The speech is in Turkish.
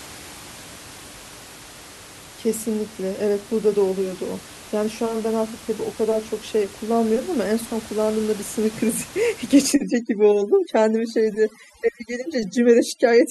Kesinlikle. Evet, burada da oluyordu o. Yani şu an ben artık tabii o kadar çok şey kullanmıyorum ama en son kullandığımda bir sinir krizi geçirecek gibi oldum. Kendimi şeyde eve gelince CİMER'e şikayet